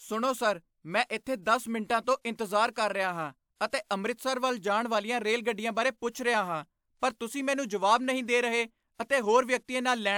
ਸੁਣੋ ਸਰ! ਮੈਂ ਇੱਥੇ ਦਸ ਮਿੰਟਾਂ ਤੋਂ ਇੰਤਜ਼ਾਰ ਕਰ ਰਿਹਾ ਹਾਂ ਅਤੇ ਅੰਮ੍ਰਿਤਸਰ ਵੱਲ ਜਾਣ ਵਾਲੀਆਂ ਰੇਲ ਗੱਡੀਆਂ ਬਾਰੇ ਪੁੱਛ ਰਿਹਾ ਹਾਂ ਪਰ ਤੁਸੀਂ ਮੈਨੂੰ ਜਵਾਬ ਨਹੀਂ ਦੇ ਰਹੇ ਅਤੇ ਹੋਰ ਵਿਅਕਤੀਆਂ ਨਾਲ ਲੈਣ